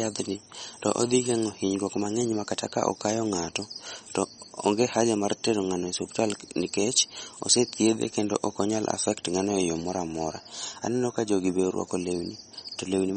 yadhni to odhi gengo hinyruok mangeny makata ka okayo ng'ato to onge haja mar tere e osiptal nikech osethiedhe kendo ok onyal affect ng'ano e yoo moro amora. Aneno ka jogi be orwako lewni to lewni